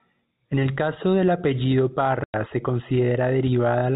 En el caso del apellido Parra se considera derivada la